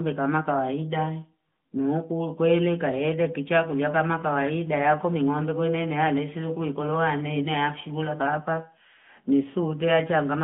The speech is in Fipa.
kama kawaida niyakukweeleka kicha kulya kama kawaida yakoming'ombe kwenene ya nese ikoloane nene nafyulua papaa nisuute achanga